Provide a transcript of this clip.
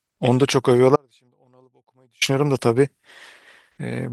Onu da çok övüyorlardı. düşünüyorum da tabii. Ee,